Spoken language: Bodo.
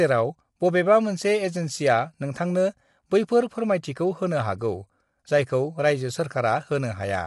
गेजेराव बबेबा मोनसे एजेन्सिआ नोंथांनो बैफोर फोरमायथिखौ होनो हागौ, जायखौ रायजो सोरखारा होनो हाया।